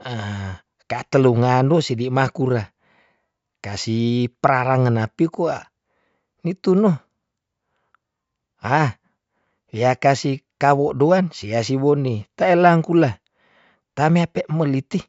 ka telu nga lu sidi ma kura kasi pra- range napi kwa, nitu noh "hah" wea kasi kawo doan sia siwone taelang kula tamea pe meliti.